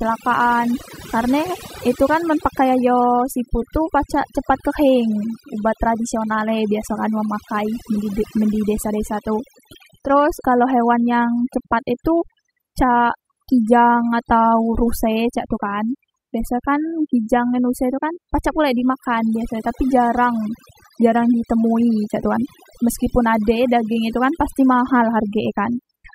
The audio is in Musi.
kecelakaan karne itu kan men pakai ayo siput tu pacak keheng ubat tradisional e wong makai men di men di desa desa tu terus kalo hewan yang cepat itu cak kijang atau ruse cak itu kan biasoe kan kijang ngan ruse tu kan pacak pulek dimakan biaso etapi jarang jarang di temui cak tu kan meskipun ade dageng e tu kan pasti mahal hargek e kan